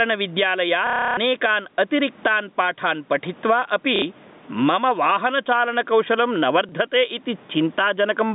वहनचालनविद्यालयात् अनेकान् अतिरिक्तान् पाठान् पठित्वा अपि मम वाहनचालनकौशलम् न वर्धते इति चिन्ताजनकं